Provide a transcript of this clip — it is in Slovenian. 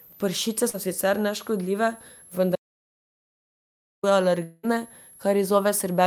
Pršice so sicer neškodljive, vendar vsebuje alergene, kar izzove srbenje